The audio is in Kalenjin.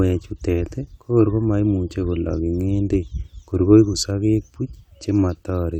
mauechutet ii kokor komoumuche komong ingendek kor koigu sokek buch chemotoreti